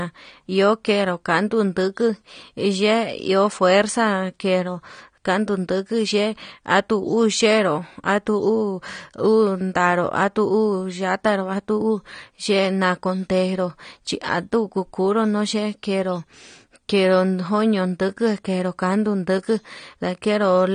iho tero kan, tunduku iye iho fuerza dakenru tantu nduku ye'e atuu uu xhenru atuu uu ndaru atuu uu yanderu atuu uu xhena konderó, xhi atuu kukuru noxte kenró kenro joño nduku njeró kanduu ndukuu ndakeru